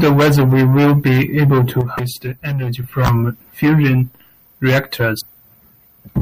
whether we will be able to harvest energy from fusion reactors.